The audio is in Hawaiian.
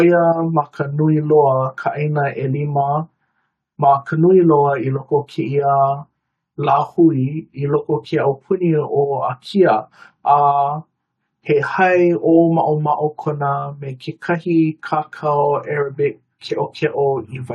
ʻoia, ma ka nui loa, ka ʻāina ʻelima ma ka nui loa i loko o kēia lāhui, i loko o kēia aupuni ʻo ʻākia a he hae ʻōmaʻomaʻo kona me kekahi kākau arabic keʻokeʻo i